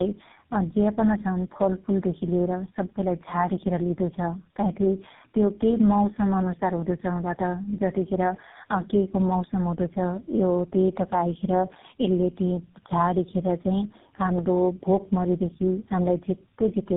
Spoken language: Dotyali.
ज्या पन छन फलफुल देखी लिएर सब्बैलाई झाणीखेर लिदो छ । त्यो कै मौसम अनुसार हुदो छ हुदा त जतिखेर अकैको मौसम हुदो छ यो त्यैतक आइखेर एल्लै ति झाणीखेर हाम्रो भोकमरी देखी हाम्लाई झिक्कै झिक्कै